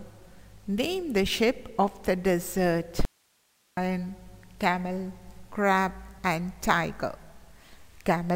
Name the ship of the desert. Lion, camel, crab and tiger. Camel